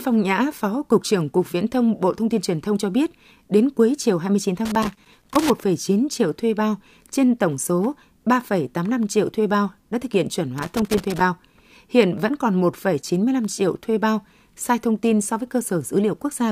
Phong Nhã, Phó Cục trưởng Cục Viễn thông Bộ Thông tin Truyền thông cho biết, đến cuối chiều 29 tháng 3, có 1,9 triệu thuê bao trên tổng số 3,85 triệu thuê bao đã thực hiện chuẩn hóa thông tin thuê bao. Hiện vẫn còn 1,95 triệu thuê bao sai thông tin so với cơ sở dữ liệu quốc gia